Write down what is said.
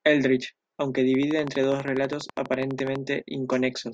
Eldritch, aunque dividida entre dos relatos aparentemente inconexos.